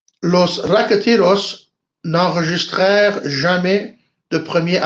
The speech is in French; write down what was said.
Los Racketeeros n'enregistrèrent jamais de premier